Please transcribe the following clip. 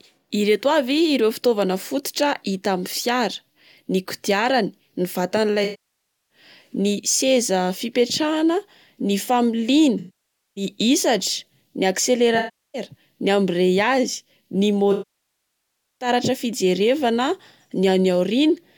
Ireto avy ireo fitaovana fototra hita amin'ny fiara: ny kodiarany, ny vatan'ilay ny seza fipetrahana, ny familiana, hisatra, ny accélératera, ny embrayage, ny fitaratra fijerevana ny any aoriana.